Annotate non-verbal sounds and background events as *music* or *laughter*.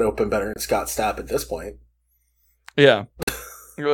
open better than Scott Stapp at this point. Yeah, *laughs* it